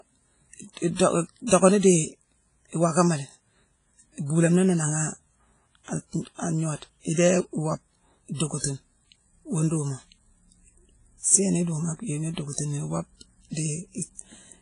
- idoc-idockani dii iwaakama léé, ibuulameni ni nangha an- angnoode. Idéé, iwoobe idookotune wuu nduuma. Siiyone induuma yééma idockotuni: iwoobe, dii i-